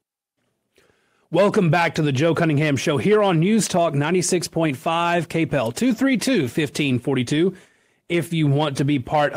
Welcome back to the Joe Cunningham Show here on News Talk 96.5 KPEL 232 1542. If you want to be part